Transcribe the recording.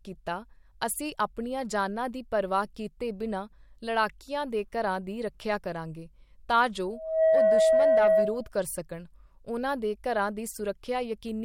ਕੀਤਾ, 'ਅਸੀਂ ਆਪਣੀਆਂ ਜਾਨਾਂ ਦੀ ਪਰਵਾਹ ਕੀਤੇ ਬਿਨਾਂ ਲੜਾਕਿਆਂ ਦੇ ਘਰਾਂ ਦੀ ਰੱਖਿਆ ਕਰਾਂਗੇ, ਤਾਂ ਜੋ ਉਹ ਦੁਸ਼ਮਣ ਦਾ ਵਿਰੋਧ ਕਰ ਸਕਣ, ਉਨ੍ਹਾਂ ਦੇ ਘਰਾਂ ਦੀ ਸੁਰੱਖਿਆ ਯਕੀਨੀ